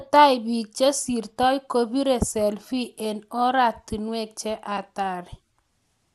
Tesasksei biik chesirtoi kobire selfi eng koratinwek che hatari